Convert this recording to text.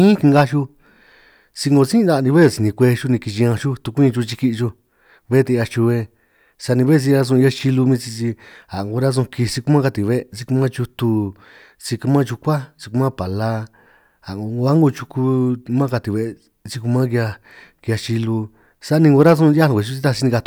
tín ngaj chuj si 'ngo sí 'na' ni bé a sinin kwej chuj ni kichi'ñanj chuj, tukwin chuj chiki' chuj bé ta 'hiaj chuhue, sani bé si rasun 'hiaj chilu huin sisi a' 'ngo rasun kij si kuman katin be' si kuman chutu si kuman chukuá si kuman pala ka' 'ngo a'ngo chuku man katin be' si kuman ki'hiaj chilu, sani 'ngo rasun 'hiaj ngwej si nitaj si nikaj